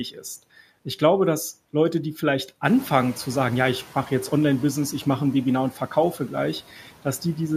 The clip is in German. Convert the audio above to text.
ist. Ich glaube, dass Leute, die vielleicht anfangen zu sagen, ja, ich mache jetzt Online-Business, ich mache ein Webinar und verkaufe gleich, dass die diese,